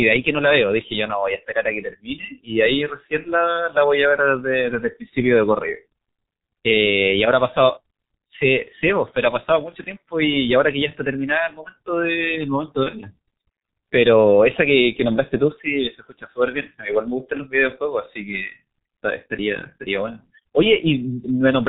y de ahí que no la veo, dije yo no voy a esperar a que termine y ahí recién la, la voy a ver desde, desde el principio de correo eh, y ahora ha pasado, sí, sí, vos, pero ha pasado mucho tiempo y, y ahora que ya está terminada el momento de, el momento verla. Pero esa que, que nombraste tú sí se escucha súper bien. A mí Igual me gustan los videojuegos, así que esta- estaría, estaría bueno. Oye, ¿y me